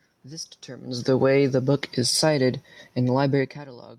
This determines the way the book is cited in library catalogs